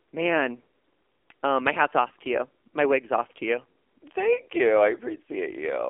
man, um, my hat's off to you. My wig's off to you. Thank you. I appreciate you.